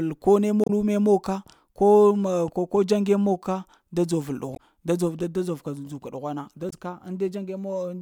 ko ne mog lume mog ka ko ma ko dzaŋge moka da dzovel dughwana da dzovel vita da dzovel ndzoka dughwana da zəka inde, dzaŋge mo inde